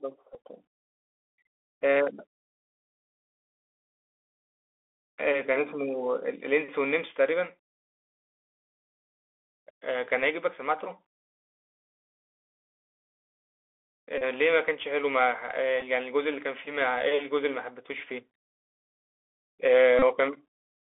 في امستردام آه آه كان اسمه ال- الانس والنمس تقريبا آه كان هيعجبك سمعته آه ليه ما كانش حلو مع آه يعني الجزء اللي كان فيه مع ايه الجزء اللي ما حبيتهوش فيه آه وكان